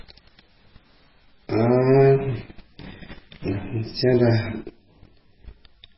la función reh